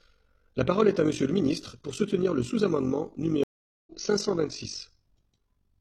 La parole est à Monsieur le ministre, pour soutenir le sous-amendement numéro cinq cent vingt-six.